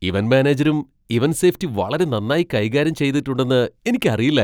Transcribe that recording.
event മാനേജരും event safety വളരെ നന്നായി കൈകാര്യം ചെയ്തിട്ടുണ്ടെന്ന് എനിക്ക് അറിയില്ലായിരുന്നു